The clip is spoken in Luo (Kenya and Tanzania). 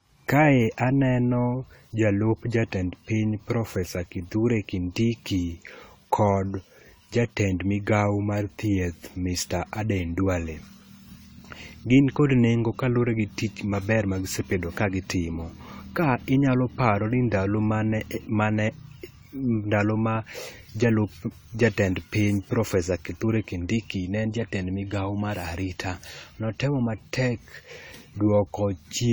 Kae aneno jalup jatend piny, professor Kithure Kindiki kod jatend migao mar thieth Mr. Aden Dwale. Gin kod nengo kaluwore gi tich maber ma gisebedo ka gitimo. Ka inyalo paro ni ndalo mane mane ndalo mane jalup jatend piny professor Kithure Kindiki ne en jatend migao mar arita, notemo matek duoko